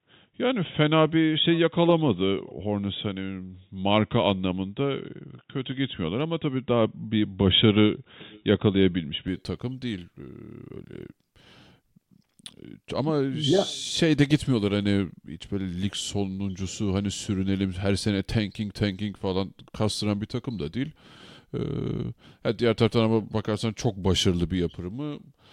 yani fena bir şey yakalamadı Hornets hani marka anlamında kötü gitmiyorlar ama tabii daha bir başarı yakalayabilmiş bir takım değil. Ee, öyle ama ya. şey de gitmiyorlar hani hiç böyle lig sonuncusu hani sürünelim her sene tanking tanking falan kastıran bir takım da değil. Ee, diğer taraftan ama bakarsan çok başarılı bir yapırımı